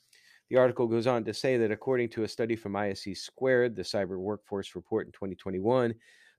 The article goes on to say that according to a study from ISC Squared, the Cyber Workforce Report in 2021,